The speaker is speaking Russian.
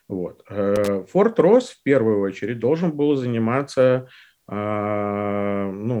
Вот. Форт Росс в первую очередь должен был заниматься ну,